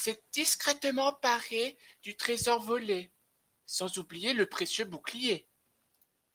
s'est discrètement emparé du trésor volé, sans oublier le précieux bouclier.